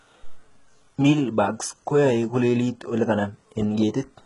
Mealybugs koyoe kolelit olekanam en ketit